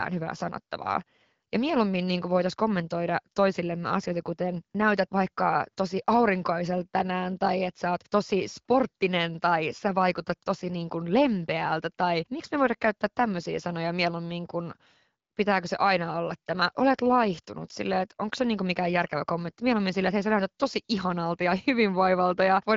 hyvää sanottavaa. Ja mieluummin niin voitaisiin kommentoida toisillemme asioita, kuten näytät vaikka tosi aurinkoiselta tänään tai että sä oot tosi sporttinen tai sä vaikutat tosi niin kuin lempeältä tai miksi me voida käyttää tämmöisiä sanoja mieluummin kuin pitääkö se aina olla tämä, olet laihtunut silleen, että onko se niin mikään järkevä kommentti. Mieluummin silleen, että hei sä näytät tosi ihanalta ja hyvinvoivalta ja voidaan